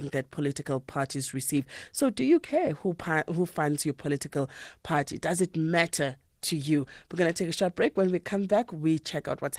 that political parties receive. So, do you care who, pi- who funds your political party? Does it matter to you? We're going to take a short break. When we come back, we check out what's